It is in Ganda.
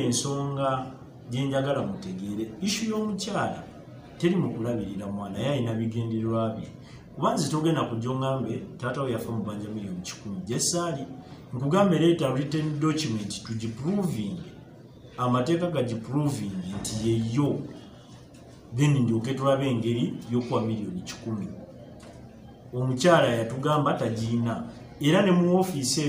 yensonga gyenjagala mutegeere isu y'omukyala teri mukulabirira mwana ye ayina bigendererwa bye kuba nzi togenda kujja ongambe taata we yafa mu banja miliyoni kikumi gyesaali nkugambe leeta written document tugipruving amateeka gagipruvi nti yeyo then ndyoketulaba engeri yokuwa miliyoni kikumi omukyala yatugamba tagiina era ne mu ofiisi